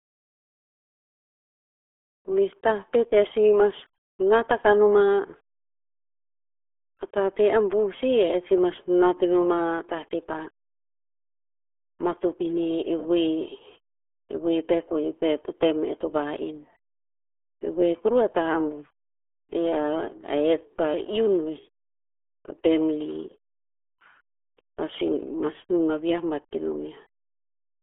Meh tah pet e si mas, nat aka nom a, a tate abuh e si mas nat enom a tate matop ine, e voe. E voe peh- voe peh po tem e to va'en. E voe kuruh a tah a abuh. I a het pa iun veh, pa family. Pasi mas nung aviah bat kenom yiah.